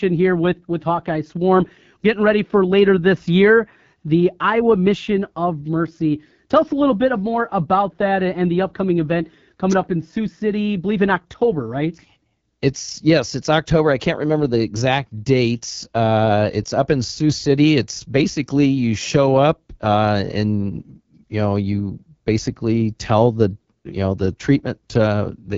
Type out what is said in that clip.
here with with Hawkeye Swarm, getting ready for later this year, the Iowa Mission of Mercy. Tell us a little bit more about that and the upcoming event coming up in Sioux City, I believe in October, right? It's yes, it's October. I can't remember the exact dates. Uh, it's up in Sioux City. It's basically you show up uh, and you know you basically tell the you know the treatment uh,